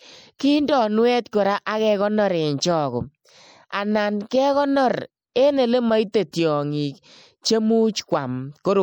kindoi unuet kora ak kekonor en chago anan kekonor en ele maite tiongik che much kwam